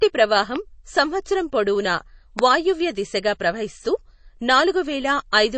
ప్రవాహం సంవత్సరం పొడవునా వాయువ్య దిశగా ప్రవహిస్తూ నాలుగువేల